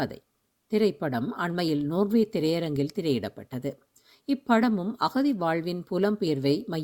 கதை திரைப்படம் அண்மையில் நோர்வே திரையரங்கில் திரையிடப்பட்டது இப்படமும் அகதி வாழ்வின் புலம்பெயர்வை